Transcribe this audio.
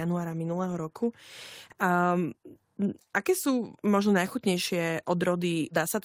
januára minulého roku. Um, Aké sú možno najchutnejšie odrody, dá sa